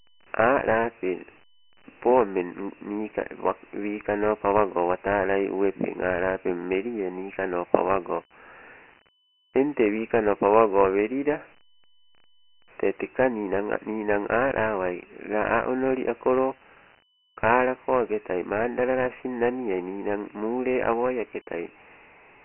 alape, poo mmeng wikano pawago watalai uwepeng alapeng melie wikano pawago, eng tee wikano pawago welila tee teka ninang a ninang alawai la a onoli akolo kalako agetai manlalala asing nania ninang mule awo agetai